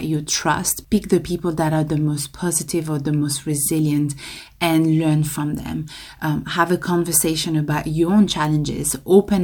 you trust, pick the people that are the most positive or the most resilient, and learn from them. Um, have a conversation about your own challenges. Open